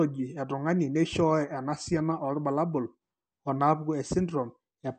ontology etung'ani neishooyo enasiana oorbulabul onaapuku esindirom